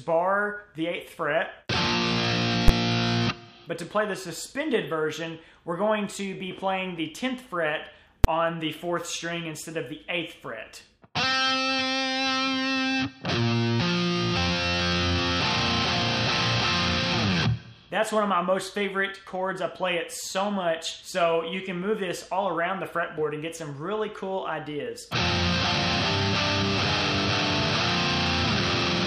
bar the 8th fret. But to play the suspended version, we're going to be playing the 10th fret on the 4th string instead of the 8th fret. That's one of my most favorite chords. I play it so much. So you can move this all around the fretboard and get some really cool ideas.